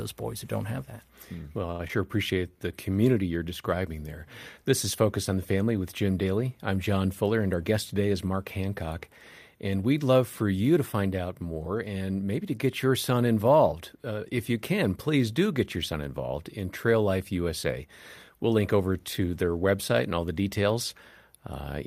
those boys who don't have that. Mm. Well, I sure appreciate the community you're describing there. This is Focus on the Family with Jim Daly. I'm John Fuller, and our guest today is Mark Hancock. And we'd love for you to find out more and maybe to get your son involved. Uh, if you can, please do get your son involved in Trail Life USA. We'll link over to their website and all the details. Uh,